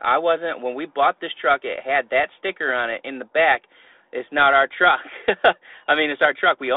I wasn't. When we bought this truck, it had that sticker on it in the back it's not our truck. I mean, it's our truck. We